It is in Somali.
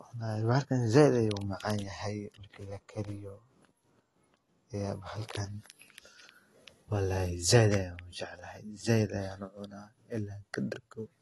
zaid ayuu u macaan yehe wlalhi zaid ayaan ujecelhe zaid ayaan